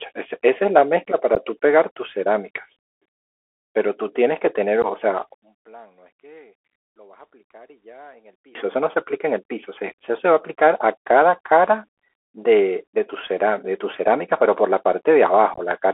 Ese- esa es la mezcla para tú pegar tus cerámicas. pero tú tienes que tener, o sea, un plan, no es que lo vas a aplicar y ya en el piso, eso no se aplica en el piso, se, eso se va a aplicar a cada cara de, de tu cerá- de tu cerámica, pero por la parte de abajo, la cara